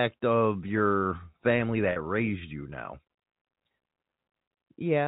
fact of your family that raised you now? Yeah.